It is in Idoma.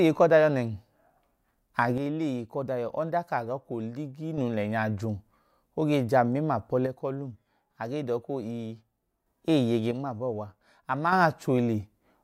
leeye kọ dai yọ nen, age leeye kodai yọ ọnda ka dọọ k’oligii nun lenya jum, ogee jam meml’apọle kọlum agee dọọ ko ii eeye ge nmaabọọ wa aman achohile